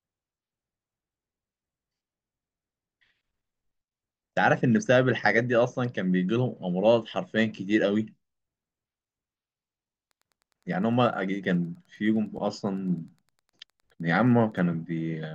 عارف ان بسبب الحاجات دي اصلا كان بيجي لهم امراض حرفيا كتير قوي يعني هما أج- كان فيهم اصلا يا عم كان بي